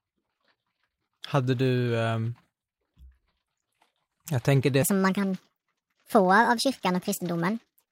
Hade du... Um, jag tänker det som man kan få av kyrkan och kristendomen